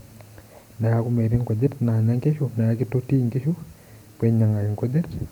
neeku metii nkujit nanya nkishu, neeku kitotii inkishu, nepoi ainyang'aki nkujit